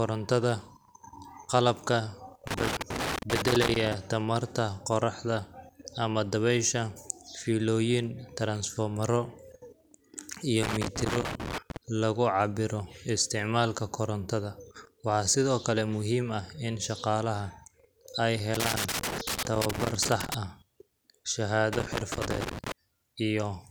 korontada, qalabka badalaya tamarta qoroxda ama dabesha, filadoyin, taransfomaro iyo mitaro lagu cabiro istacmalka korontada, waxa sidiokale muhim ah in shaqalaha ay helan tawabar sax ah shahado xirfaded iyo